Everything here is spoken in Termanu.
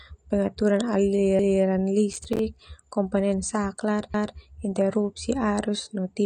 Pengaturan aliran listrik, komponen saklar, interupsi arus, no